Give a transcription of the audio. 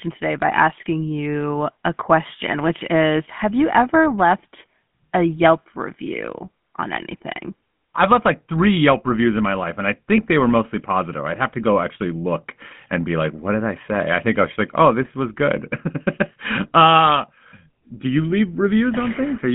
today by asking you a question, which is Have you ever left a Yelp review on anything? I've left like three Yelp reviews in my life, and I think they were mostly positive. I'd have to go actually look and be like, What did I say? I think I was just like, Oh, this was good. uh, do you leave reviews on things? Are you